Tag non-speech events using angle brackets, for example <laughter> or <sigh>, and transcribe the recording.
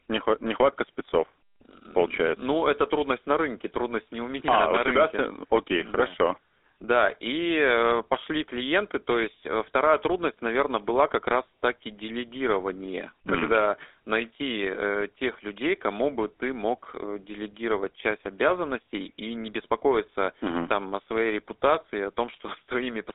нехватка спецов. Получается. Ну, это трудность на рынке, трудность не у меня, а, а у на тебя... рынке. Окей, да. хорошо. Да, и э, пошли клиенты, то есть э, вторая трудность, наверное, была как раз таки делегирование, mm когда найти э, тех людей, кому бы ты мог э, делегировать часть обязанностей и не беспокоиться mm-hmm. там о своей репутации, о том, что <laughs> с твоими